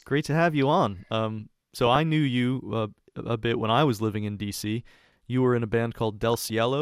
Great to have you on. Um, so I knew you uh, a bit when I was living in DC. You were in a band called Del Cielo,